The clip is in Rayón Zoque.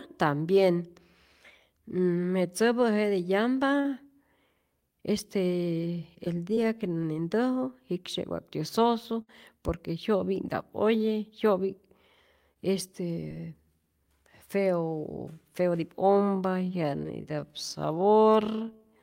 tambien, nn- je tzäpä jete yampa este el dia que nä nentäju jiksye'k wa'ktyä sosu, por que jyo'pi'k nta'p oye, jyo'pi'k este feo feoti'p ompa, jyanä'itap sabor,